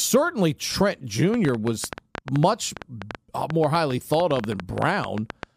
Certainly, Trent Jr. was much uh, more highly thought of than Brown.